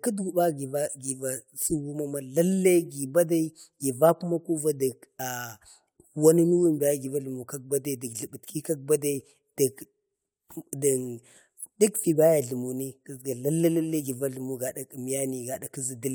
kədugu ba gi va sugu ma lallai gi badai. gi va pəma kuva dek wanunuwun giva jlumu kak bade, dək jləbətki kak bade, dək fi baya ajləmuni kizga lalle lalle gibaya jlumu gadak əmnyani gadakzi